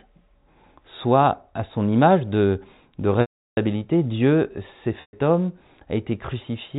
soit à son image de responsabilité. Dieu s'est fait homme, a été crucifié